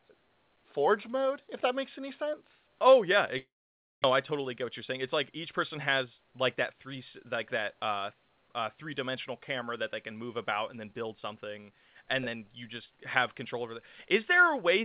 forge mode, if that makes any sense. Oh yeah, No, I totally get what you're saying. It's like each person has like that three, like that uh, th- uh, three dimensional camera that they can move about and then build something, and then you just have control over Is there a way